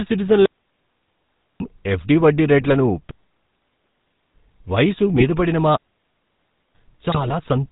సిటిజన్లకు FD వడ్డీ రేట్లను వయసు మీద పడిన మా చాలా